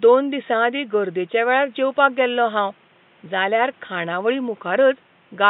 दोन दिसांआदीं गर्देच्या वेळार जेवपाक गेल्लों हांव, जाल्यार खाणावळी मुखारच